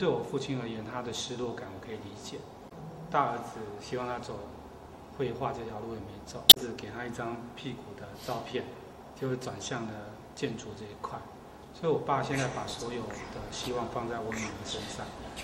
对我父亲而言，他的失落感我可以理解。大儿子希望他走绘画这条路也没走，子给他一张屁股的照片，就转向了建筑这一块。所以我爸现在把所有的希望放在我女儿身上。